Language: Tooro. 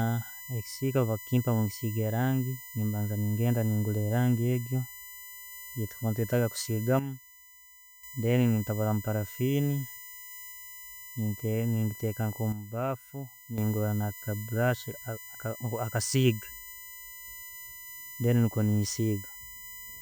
ekisika bwebakimba nkisige rangi nimbanza nengenda nengura rangi egyo gyekwetaga kusigamu. Then nentaburamu parafini nengiteka nko mubafu nengura nabrush, akasiga then nikwo nensiiga.